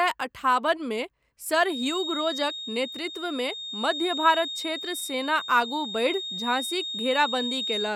अठाबन मे sir Hugh रोजक नेतृत्वमे मध्य भारत क्षेत्र सेना आगू बढ़ि झांसीक घेराबन्दी कयलक।